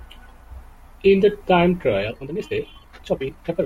In the time trial on the next day, Coppi apparently